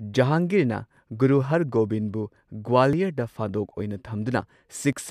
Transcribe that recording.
ꯖꯍꯥꯡꯒꯤꯔꯅ ꯒꯨꯔꯨ ꯍꯔꯒꯣꯚꯤꯟꯕꯨ ꯒ꯭ꯋꯥꯂꯤꯌꯔꯗ ꯐꯥꯗꯣꯛ ꯑꯣꯏꯅ ꯊꯝꯗꯨꯅ ꯁꯤꯈꯁꯤꯡꯒꯤ